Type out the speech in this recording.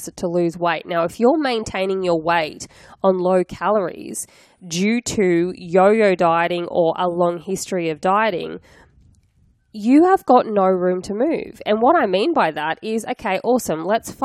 to lose weight. Now, if you're maintaining your weight on low calories due to yo yo dieting or a long history of dieting, you have got no room to move. And what I mean by that is okay, awesome. Let's